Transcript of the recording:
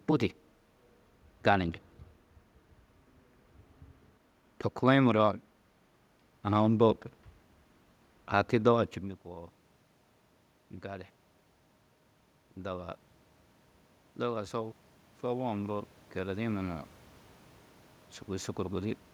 budi gali nje. To kugiĩ muro haki mbo doga koo gali, doga, doga sobu, sobu-ã muro kreledi-ĩ munuũn, sûgoi sukur gudi